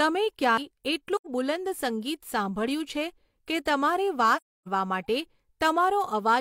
તમે ક્યારેય એટલું બુલંદ સંગીત સાંભળ્યું છે કે તમારે વાત કરવા માટે તમારો અવાજ